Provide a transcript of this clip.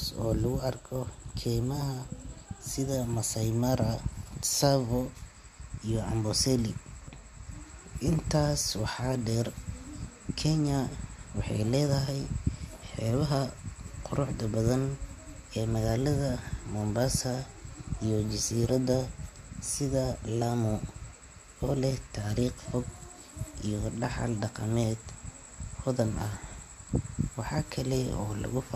oo lagu arki karo keymaha sida Maasai Mara, Tsavo/cs], iyo Amboseli. Intaas waxaa dheer Kenya waxay leedahay xeebaha quruxda badan ee magaalada Mombasa iyo jasiiradaha sida Lamu oo leh taariikh fog iyo dhaxal dhaqameed hodan ah. Waxa kale oo lagu